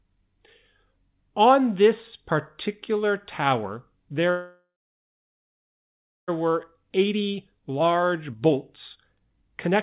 On this particular tower, there were 80 large bolts connecting